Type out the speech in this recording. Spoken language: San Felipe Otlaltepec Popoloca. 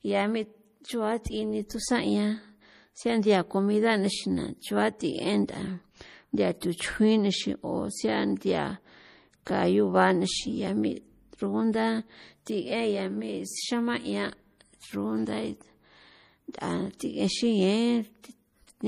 yami chua thi'i ni tusan 'ian sea nthia comida nixina chua tient'a nthia thuchjuin nixin o sea nthia kayo banixin yami rugunda thi'e yami xama' 'ian rugunda nth'a ti'e xiye